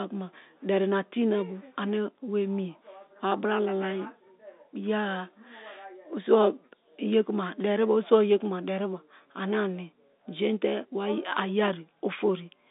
kuma deri na tēē na bo ane wa emi ye, wa bra lalai ye-a so iyekuma deriba osi bo ye kuma deriba ana ni jein te a yeriye ofori